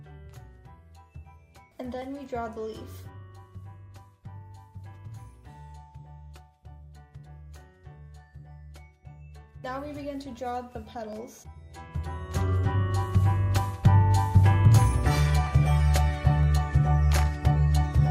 And then we draw the leaf. Now we begin to draw the petals.